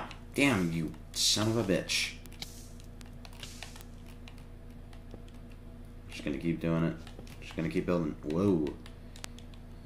Damn, you son of a bitch. Just gonna keep doing it. Just gonna keep building. Whoa.